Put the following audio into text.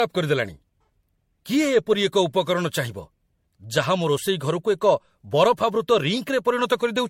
କରିଦେଲାଣି। କିଏ ଏପରି ଏକ ଉପକରଣ ଚାହିଁବ ଯାହା ମୋ ରୋଷେଇ ଘରକୁ ଏକ ବରଫାବୃତ ରିଙ୍କ୍‌ରେ ପରିଣତ କରିଦେଉଛି?